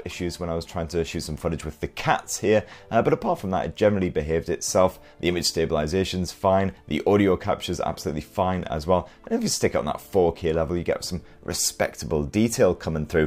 issues when I was trying to shoot some footage with the cats here, uh, but apart from that, it generally behaved itself. The image stabilization's fine, the audio capture's absolutely fine as well, and if you stick it on that 4K level, you get some respectable detail coming through.